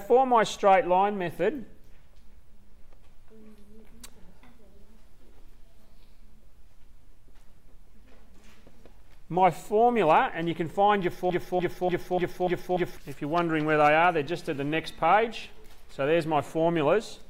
for my straight line method, my formula, and you can find your formulas If you're wondering where they are, they're just at the next page. So there's my formulas.